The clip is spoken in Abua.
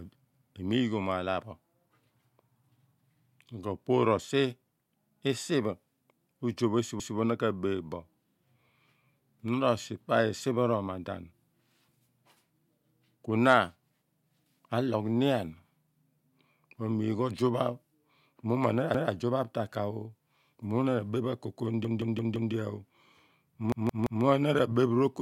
migbom alah pho kw phoor osi isi pah esi pho na ka baph bo ku na awogh nian kuna a miigh ojup amuu mor na ra jup a takah ma na ra baph a coco inidia ooh mo na ra baap ro